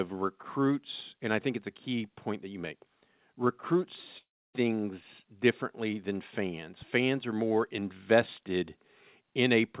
of recruits, and I think it's a key point that you make. Recruits see things differently than fans. Fans are more invested in a